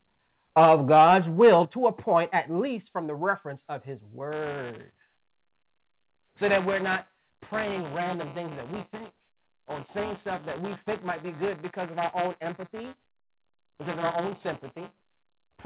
of God's will to a point, at least from the reference of His Word, so that we're not praying random things that we think or saying stuff that we think might be good because of our own empathy, because of our own sympathy. Praying